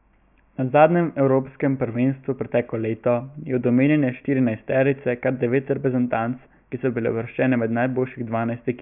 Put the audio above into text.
Na zadnjem evropskem prvenstvu preteklo leto je od omenjene štirinajsterice kar devet reprezentanc, ki so bile uvrščene med najboljših dvanajst